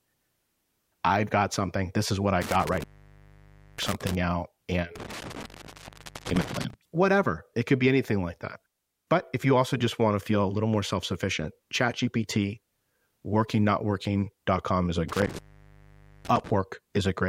I've got something. This is what I out and Whatever. It could be anything like that. But if you also just want to feel a little more self sufficient, ChatGPT, workingnotworking.com is a Upwork is a great